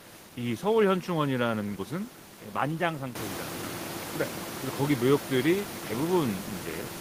이 서울 현충원이라는 곳은 예, 만장 상태이다라는 거죠. 네. 그래서 거기 묘역들이 대부분 이제